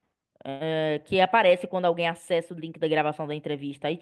eh, que aparece quando alguém acessa o link da gravação da entrevista. Aí